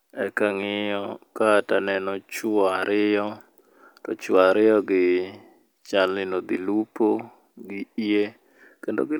Kang'iyo ka taneno chuo ariyo, to chuo ariyo gi chalni nodhi lupo gi yie kendo